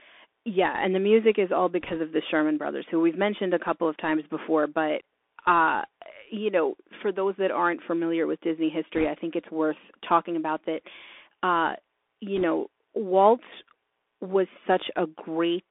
Yeah, and the music is all because of the Sherman brothers, who we've mentioned a couple of times before, but uh you know, for those that aren't familiar with Disney history, I think it's worth talking about that uh you know, Walt was such a great